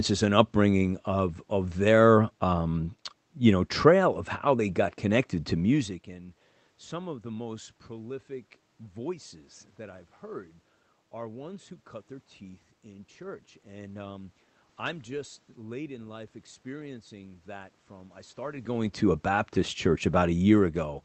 and upbringing of of their um, you know trail of how they got connected to music and some of the most prolific voices that I've heard are ones who cut their teeth in church and um, I'm just late in life experiencing that from I started going to a Baptist church about a year ago.